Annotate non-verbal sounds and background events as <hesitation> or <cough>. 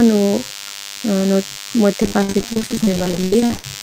manu <hesitation> motivasi khusus nai balik nia.